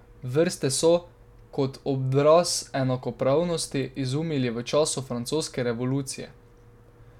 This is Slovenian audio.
Vrste so, kot odraz enakopravnosti, izumili v času francoske revolucije.